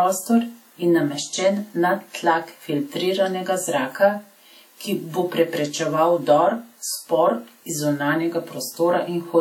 in nameščen nadtlak filtriranega zraka, ki bo preprečeval vdor spor iz zunanjega prostora ali